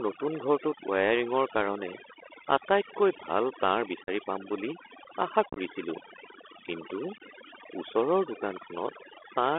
নতুন ঘৰটোত ৱায়াৰিঙৰ কাৰণে আটাইতকৈ ভাল তাঁৰ বিচাৰি পাম বুলি আশা কৰিছিলোঁ কিন্তু ওচৰৰ দোকানখনত তাঁৰ